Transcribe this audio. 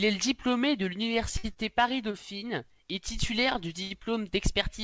est diplômé de l'Université Paris-Dauphine et titulaire du diplôme